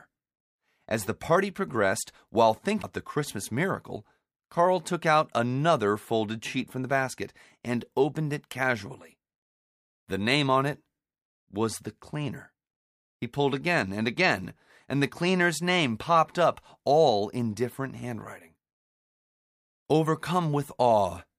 As the party progressed, while thinking about the Christmas miracle, Carl took out another folded sheet from the basket and opened it casually. The name on it was the cleaner. He pulled again and again, and the cleaner's name popped up, all in different handwriting. Overcome with awe,